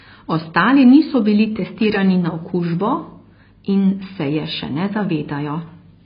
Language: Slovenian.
Ostali niso bili testirani na okužbo in se je še ne zavedajo.